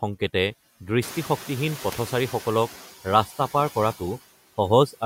সংকেতে দৃষ্টিশক্তিহীন পথচাৰীসকলক ৰাস্তা পাৰ কৰাটো সহজ